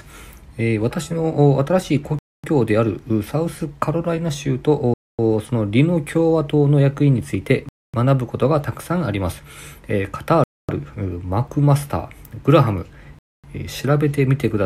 え私の新しい故郷であるサウスカロライナ州とそのリノ共和党の役員について学ぶことがたくさんあります、えカタールマクマスターグラハム、え調べてみてくだ